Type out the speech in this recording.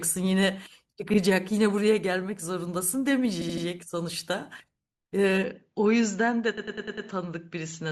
yine çıkacak yine buraya gelmek zorundasın demeyecek sonuçta. Ee, o yüzden de tanıdık birisine